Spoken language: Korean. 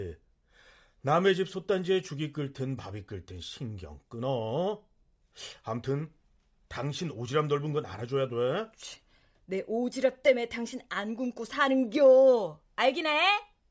남의 집 솥단지에 죽이 끓든 밥이 끓든 신경 끊어. 암튼 당신 오지랖 넓은 건 알아줘야 돼. 내 오지랖 때문에 당신 안 굶고 사는겨. 알긴 해?